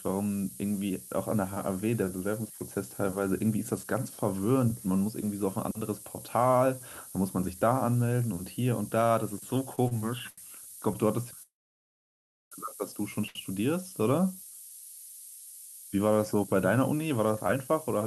warum irgendwie auch an der HAW der Bewerbungsprozess teilweise, irgendwie ist das ganz verwirrend. Man muss irgendwie so auf ein anderes Portal, dann muss man sich da anmelden und hier und da. Das ist so komisch. Ich glaube, du hattest ja gesagt, dass du schon studierst, oder? Wie war das so bei deiner Uni? War das einfach oder